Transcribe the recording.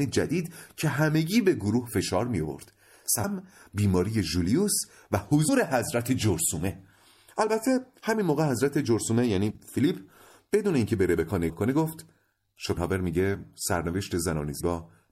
جدید که همگی به گروه فشار می سفر پم بیماری جولیوس و حضور حضرت جرسومه البته همین موقع حضرت جرسومه یعنی فیلیپ بدون اینکه به ربکا نگاه کنه گفت شوپنهاور میگه سرنوشت زنان زیبا